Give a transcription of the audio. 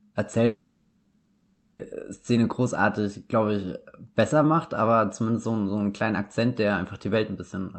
erzählt Szene großartig, glaube ich, besser macht, aber zumindest so, so einen kleinen Akzent, der einfach die Welt ein bisschen